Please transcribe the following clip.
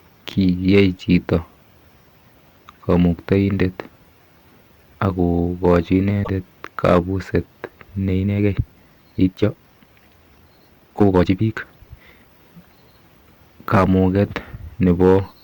kikiyai chito kamuktoindet akokochi inendet kabuset neinegei yeityo kokochi biik kamuket nepo